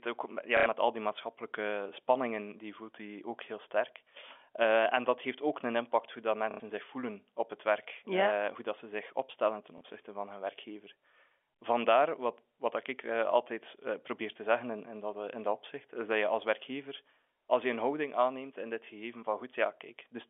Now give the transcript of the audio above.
ook ja, met al die maatschappelijke spanningen, die voelt hij ook heel sterk. en dat heeft ook een impact hoe dat mensen zich voelen op het werk, hoe dat ze zich opstellen ten opzichte van hun werkgever. Vandaar wat, wat ik uh, altijd eh, probeer te zeggen in, in dat, uh, in dat opzicht, is dat je als werkgever, als je een houding aanneemt in dit gegeven van goed, ja kijk, this